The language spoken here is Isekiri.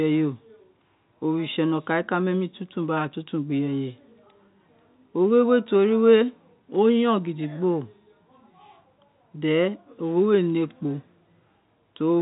ireye oritse nokan owun re ka mu emi tuntun, biri aratuntun gbe ireye, ogho we ti wo ri we, ogho yon gidi gbo then, ogho we ee ne ekpo, reri ogho